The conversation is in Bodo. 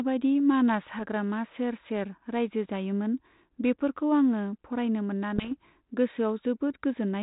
माबादि मानास हाग्रामा सेर सेर रायजो जायोमोन बेफोरखाै आङो फरायनो मोननानै गोसाेयाव जोबोद गाोजाेननाय